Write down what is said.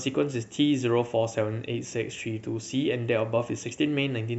sequence is T zero four seven eight six three two C and date of birth is sixteen May nineteen